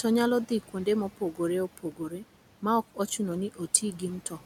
nyalo dhi kuonde mopogore opogore maok ochuno ni oti gi mtoka